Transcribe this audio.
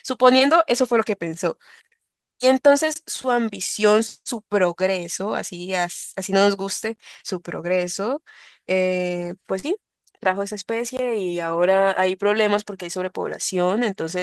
Suponiendo, eso fue lo que pensó. Y entonces su ambición, su progreso, así, as- así no nos guste, su progreso, eh, pues sí, trajo esa especie y ahora hay problemas porque hay sobrepoblación, entonces